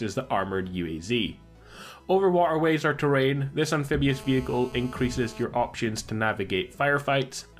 the armoured UAZ. Over waterways or terrain, this amphibious vehicle increases your options to navigate firefights